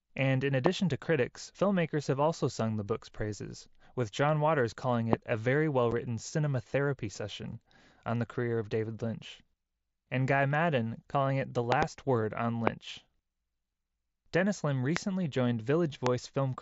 And in addition to critics, filmmakers have also sung the book's praises, with John Waters calling it a very well written cinema therapy session on the career of David Lynch, and Guy Maddin calling it the last word on Lynch. Dennis Lim recently joined Village Voice film